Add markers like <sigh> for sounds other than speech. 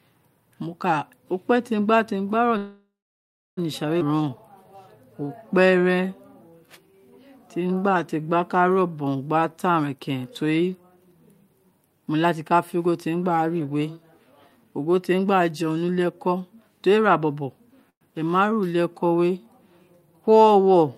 mo ka, okpe ti <hesitation> te mi gba re onitsha we run re, o kpe ren, re mi gba ka re obon gba ta run ono keren tori mo lati ka fé ogho, te mi gba ra we, ogho te mi gba je run ni uli eko tori ira bobo mo ma re uli eko we kuri owowo